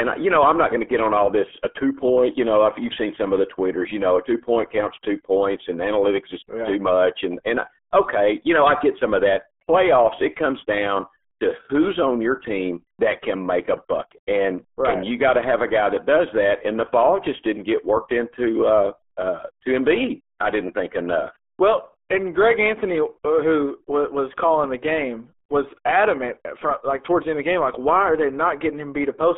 and uh, you know, I'm not going to get on all this a two point. You know, I've, you've seen some of the tweeters. You know, a two point counts two points, and analytics is yeah. too much. And and uh, okay, you know, I get some of that. Playoffs, it comes down to who's on your team that can make a bucket, and right. and you got to have a guy that does that. And the ball just didn't get worked into uh, uh, to Embiid. I didn't think enough. Well, and Greg Anthony, uh, who was calling the game, was adamant from like towards the end of the game, like, why are they not getting him beat a post